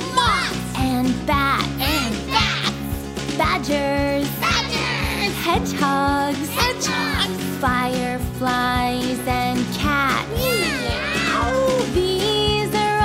Moths. And bats. And bats. Badgers. Badgers. Hedgehogs. Hedgehogs